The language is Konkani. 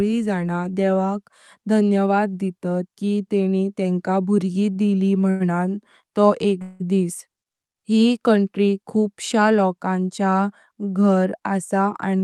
जनाई देवा धन्यवाद दितात कि तेनी तेंका भुर्गी दिली मानन तो दिस। यी कंट्री खूप श्या लोकांचा घर आसा आनी